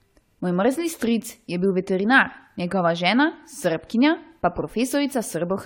Moj mrzli stric je bil veterinar, njegova žena, Srbkinja, pa profesorica